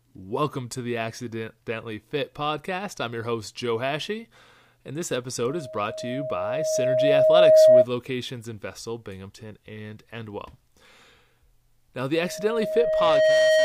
Welcome to the Accidentally Fit podcast. I'm your host, Joe Hashi, and this episode is brought to you by Synergy Athletics with locations in Vestal, Binghamton, and Endwell. Now, the Accidentally Fit podcast is